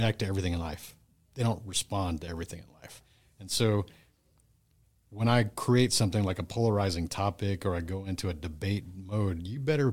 to everything in life, they don't respond to everything in life. And so when I create something like a polarizing topic or I go into a debate mode, you better